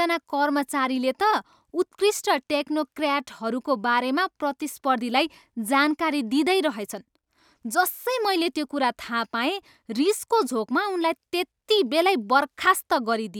कर्मचारीले त उत्कृष्ट टेक्नोक्र्याटहरूको बारेमा प्रतिस्पर्धीलाई जानकारी दिँदै रहेछन्। जसै मैले त्यो कुरा थाहा पाएँ, रिसको झोँकमा उनलाई त्यतिबेलै बर्खास्त गरिदिएँ।